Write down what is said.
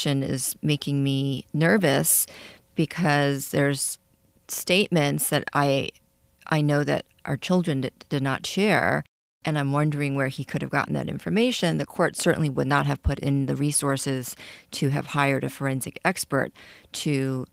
is making me nervous because there's statements that I I know that our children did, did not share and I'm wondering where he could have gotten that information. The court certainly would not have put in the resources to have hired a forensic expert to